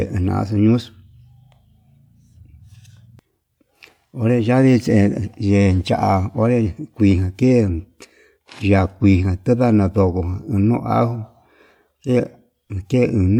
yaxuu ñuxuu, onre yandinxe ye'e cha'a onre kui ken ndia kuii tenana ndo'o unuu ajo te unu